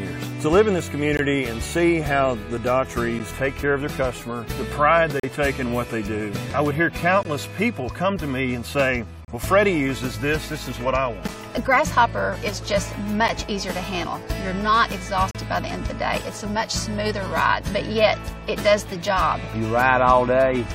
years. To live in this community and see how the Daughtreys take care of their customer, the pride they take in what they do, I would hear countless people come to me and say, well, Freddie uses this, this is what I want. A grasshopper is just much easier to handle. You're not exhausted by the end of the day. It's a much smoother ride, but yet it does the job. You ride all day,